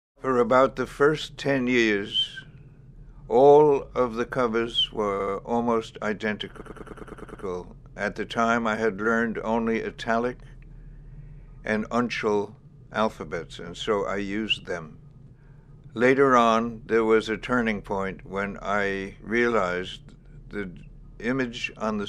For about the first 10 years, all of the covers were almost identical. At the time, I had learned only italic and uncial alphabets, and so I used them. Later on, there was a turning point when I realized the image on the